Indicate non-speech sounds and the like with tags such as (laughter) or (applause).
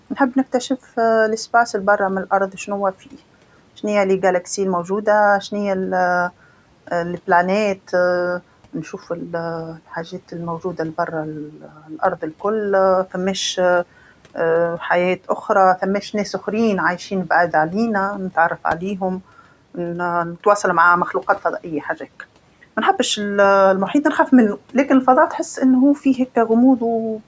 نحب نكتشف (hesitation) الفضاء البرا من الأرض شناوا فيه، شناي المجرات الموجوده شناي (hesitation) البلانات (hesitation) نشوف ال- الحاجات الموجوده البرا (hesitation) الأرض الكل، ما ثماش (hesitation) حياة أخرى ما ثماش ناس أخرين عايشين بعاد علينا، نتعرف عليهم، نتواصل مع مخلوقات فضائيه حاجه هاكا ما نحبش (hesitation) المحيط نخاف منو، لكن الفضاء تحس أنو هو فيه هاكا غموض و (hesitation)